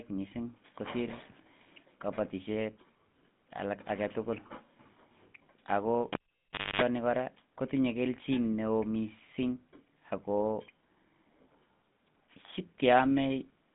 ingokaik mising kosir kabatishet alak agetugul ako koraa kotinye kelchin neon mising ako kiame